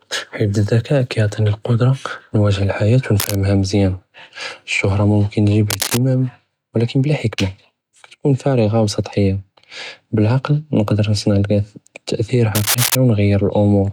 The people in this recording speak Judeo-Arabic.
חִית אֶלְדְּכַּאא כִּיְעְטִינִי לְקֻדְּרַה נְוַאגֶ׳ה לְחְיַאה וּנְפְהַמְהַא מְזִיַאן، אֶשְּשֻהְרַה מֻמְכִּן תְּגִ'יבּ אַהְתִמַאם וּלַכִּן בְּלַא חִכְמַה כַּתְכוּן פַארְעַה וּסְטַחִיַּה, בִּלְעַקֶל נְקְדֶּר נְצְנַע תַאתִ׳יר חַקִיקִי וּנְעַ׳יֶּר לְאֻמוּר,